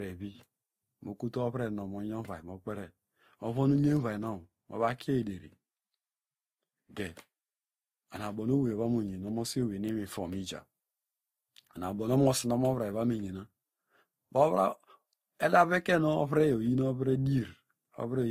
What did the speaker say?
ovrevi mo kotu ovire vinow mo yon mu uvum uvay mokperiya utom okunu ovire yo oyi nu ovire vi mo vonu unyenvaynow mova kiey ederi ge ena bonu ewey ena bonu evo meyenu. Omosiowey nu inwoy from mija ura bonu omosi nu omovram evo meyana do ed veken nu ovireyo oyinu ovire dier, ovireyo